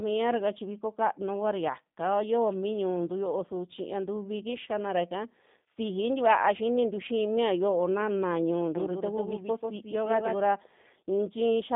miaraka chi viko kanu kuara yaka yoo mi ñuntu yo'o su chiña ntuvi kixana ra ika xiji tikuaa xinintu xi'i mia yoo naana ñu'untu ra takuu viko siiyo kaa tukura i'in chi